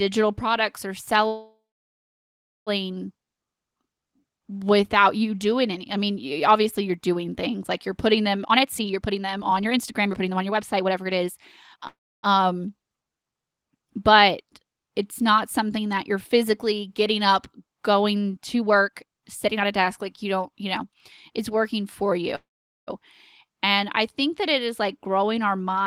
digital products are selling without you doing any i mean obviously you're doing things like you're putting them on etsy you're putting them on your instagram you're putting them on your website whatever it is um, but it's not something that you're physically getting up, going to work, sitting at a desk like you don't, you know, it's working for you. And I think that it is like growing our